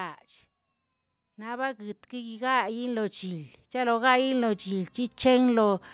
naꞌbaguetbiyi layilochil charigayi lochilchichen lo